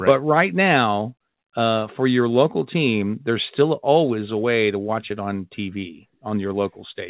Right. But right now, uh, for your local team, there's still always a way to watch it on TV on your local station.